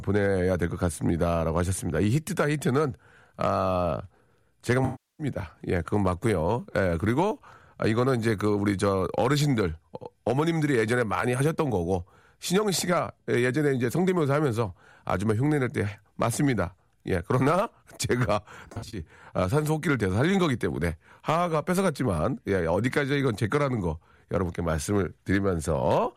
보내야 될 것 같습니다. 라고 하셨습니다. 이 히트다, 히트는, 아, 제가 했습니다. 예, 그건 맞고요. 예, 그리고 아, 이거는 이제 그 우리 저 어르신들 어, 머님들이 예전에 많이 하셨던 거고 신영 씨가 예전에 이제 성대모사 하면서 아줌마 흉내낼 때 맞습니다. 예 그러나 제가 다시 아, 산소호흡기를 대서 살린 거기 때문에 하하가 뺏어갔지만 예 어디까지 이건 제 거라는 거 여러분께 말씀을 드리면서